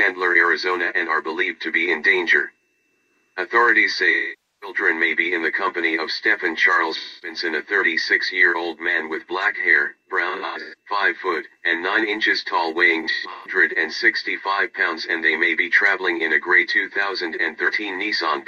Chandler, Arizona and are believed to be in danger. Authorities say children may be in the company of Stephen Charles Robinson, a 36 year old man with black hair, brown eyes, 5 foot and 9 inches tall, weighing 265 pounds, and they may be traveling in a gray 2013 Nissan